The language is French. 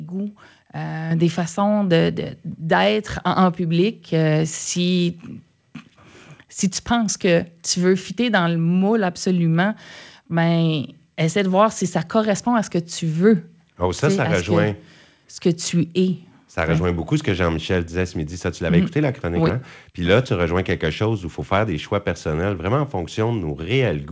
goûts, euh, des façons d'être de, de, en, public. Euh, si si tu penses que tu veux fitter dans le moule absolument, ben essaie de voir si ça correspond à ce que tu veux. Oh, ça, ça rejoint. Ce que, tu es. Ça rejoint beaucoup ce que Jean-Michel disait ce midi. Ça, tu l'avais mm. écouté, la chronique, hein? Puis là, tu rejoins quelque chose où il faut faire des choix personnels vraiment en fonction de nos réels